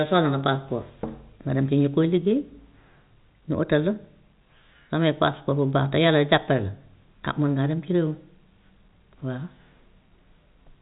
soxla nga passport nga dem si ñi koy liggéey ñu utal la. Soo amee passport bu baax te yàlla jàppale la ah mun ngaa dem ci réew yi waa.